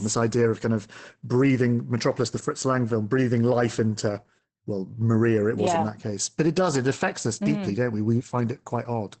This idea of kind of breathing Metropolis, the Fritz Lang film, breathing life into well Maria it was yeah. in that case. But it does; it affects us mm. deeply, mm. don't we? We find it quite odd.